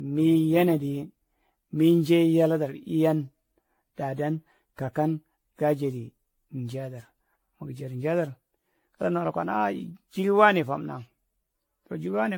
mi yenadini mi’jae yalafdar iyan, daadan, kaakan gaa’jadi njeyedar mugradi njeyedar konu nuwae lag’kanaa jeri waanae’ fauta to jiri waanae